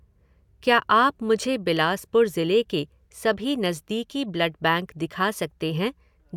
क्या आप मुझे बिलासपुर ज़िले के सभी नज़दीकी ब्लड बैंक दिखा सकते हैं